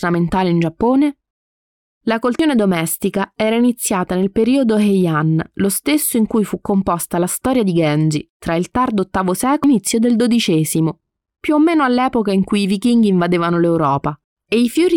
ornamentale in Giappone? La coltivazione domestica era iniziata nel periodo Heian, lo stesso in cui fu composta la storia di Genji, tra il tardo VIII secolo l'inizio del XII, più o meno all'epoca in cui i vichinghi invadevano l'Europa. E i fiori